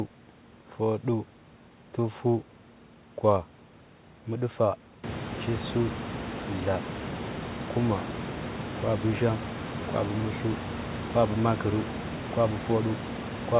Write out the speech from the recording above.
fudau, tufeu, kwa, mədəfa, chəsəu dla kuma, kwabu zangh, kwabu mətlə kula bu makər, kwabu fudəu, kala